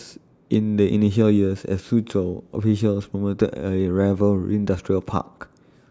in the initial years as Suzhou officials promoted A rival industrial park